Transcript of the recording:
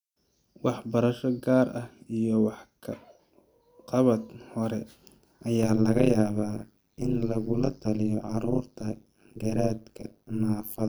Waxbarasho gaar ah iyo wax ka qabad hore ayaa laga yaabaa in lagula taliyo carruurta garaadka naafada